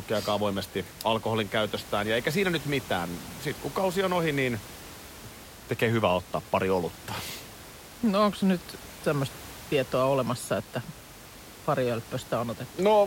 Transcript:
aika avoimesti alkoholin käytöstään ja eikä siinä nyt mitään. Sitten kun kausi on ohi, niin tekee hyvä ottaa pari olutta. No onko nyt tämmöistä tietoa olemassa, että pari ölppöstä on otettu? No